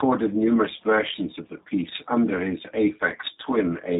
recorded numerous versions of the piece under his Aphex Twin